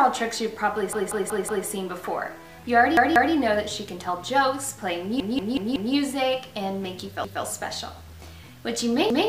all tricks you've probably seen before. You already know that she can tell jokes, play music, and make you feel special. What you may